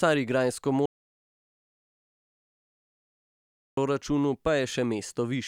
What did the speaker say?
Carigrajsko moštvo proračunu pa je še mesto